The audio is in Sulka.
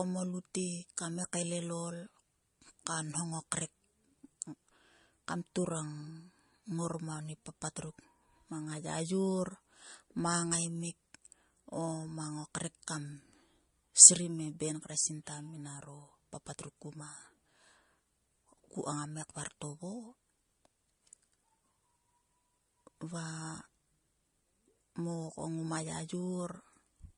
mo lutek kam ngae kaelelol ka nhong o krek. Kam turang ngor mang oni papat ruk mang o yayor. mang a ngamik o mang o krek kam srim e ben kre sinta minaro papat ruk ku ka ko ngama ngai kvartovo va mo ko ngoma yayor